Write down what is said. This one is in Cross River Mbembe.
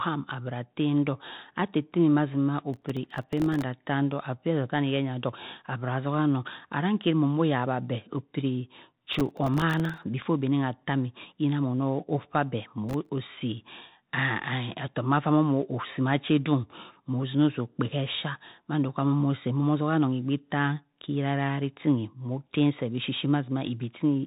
ham abra tem dohk atem tem mazima oprir akpay manda atem dohk akpay azaetherni her dolik abra zoha anong arankeri moh zoh yawa beh opiri cho omang be fare be nia tarmhe ina mho zho kpa bhe moh si otohk owohn masa edung moh zimo osohm kpe he slaa mandho amo mo sey moh mho zoha nong igbi tarn khi rarari tin moh term see mazima ebay tin